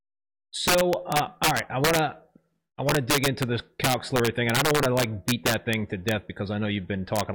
So, uh, all right, I want to I want to dig into this calc slurry thing, and I don't want to like beat that thing to death because I know you've been talking